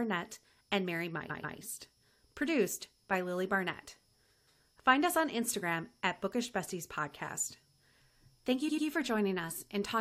Barnett and Mary Meist. Produced by Lily Barnett. Find us on Instagram at Bookish Besties Podcast. Thank you for joining us and talking